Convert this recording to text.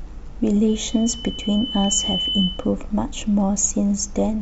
relations between us have improved much more since then